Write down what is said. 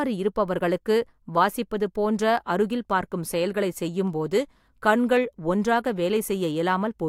இருப்பவர்களுக்கு, வாசிப்பது போன்ற அருகில் பார்க்கும் செயல்களைச் செய்யும்போது கண்கள் ஒன்றாக வேலை செய்ய இயலாமல்